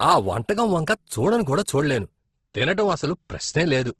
ఆ వంటకం వంక చూడను కూడా చూడలేను తినడం అసలు ప్రశ్నే లేదు.